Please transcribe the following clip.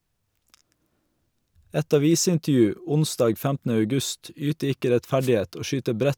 Et avisintervju (onsdag 15. august) yter ikke rettferdighet og skyter bredt